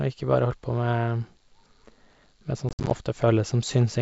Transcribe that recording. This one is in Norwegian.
Og ikke bare holde på med med sånn som ofte føles som synsing.